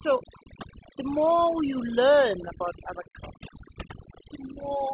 So the more you learn about other cultures, the more